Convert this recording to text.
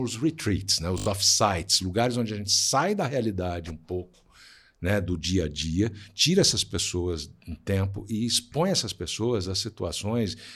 os retreats, né? os off-sites, lugares onde a gente sai da realidade um pouco né, do dia a dia, tira essas pessoas um tempo e expõe essas pessoas a situações